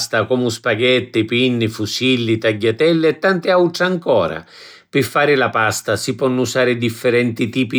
comu spaghetti, pinni, fusilli, tagghiatelli, e tanti autri ancora. Pi fari la pasta si ponnu usari differenti tipi